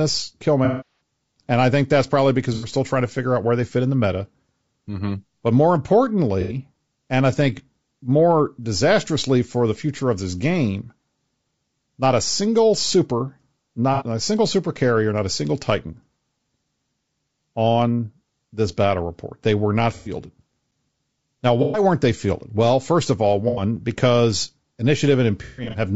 this kill And I think that's probably because still trying to figure out where they fit in the meta. Mm-hmm. But more importantly, and I think more disastrously for the future of this game, not a single super, not a single super carrier, not a single Titan on this battle report. They were not fielded. Now, why weren't they fielded? Well, first of all, one, because Initiative and Imperium have